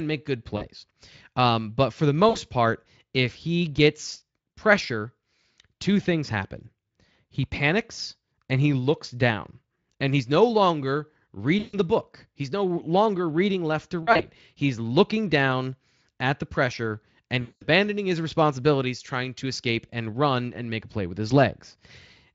make good plays. Um, but for the most part, if he gets pressure, two things happen. He panics and he looks down. And he's no longer reading the book. He's no longer reading left to right. He's looking down at the pressure and abandoning his responsibilities, trying to escape and run and make a play with his legs.